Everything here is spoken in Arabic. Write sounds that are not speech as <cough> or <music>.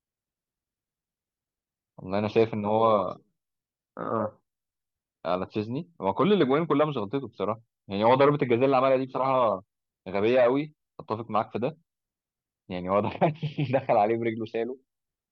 والله انا شايف ان هو على تشيزني هو كل الاجوان كلها مش غلطته بصراحه يعني هو ضربه الجزاء اللي عملها دي بصراحه غبيه قوي اتفق معاك في ده يعني هو دخل <laughs> دخل عليه برجله شاله